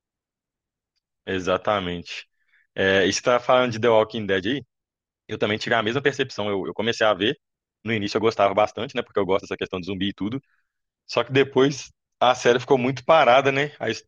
Exatamente. É, e você tá falando de The Walking Dead aí? Eu também tive a mesma percepção. Eu, eu comecei a ver, no início eu gostava bastante, né? Porque eu gosto dessa questão de zumbi e tudo. Só que depois a série ficou muito parada, né? A